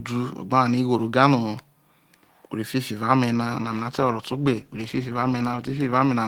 o gbe wane woro ga nro no whe re fie fiho evao ame na ame na te horo te ogbe whe re fiefiho evao ame na whe je fiefibo evao amanamo